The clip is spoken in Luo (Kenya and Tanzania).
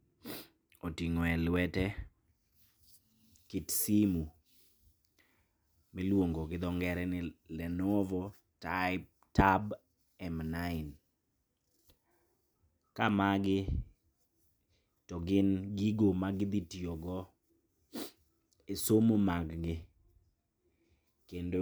oting'o e lwete kit simu miluongo gi dho ngere ni Lenovo Tab M9. Ka magi togin gigo magidhi tiyogo e somo mag gi, kendo